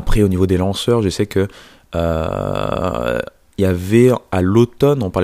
Après, au niveau des lanceurs, je sais que il y avait à l'automne, on parlait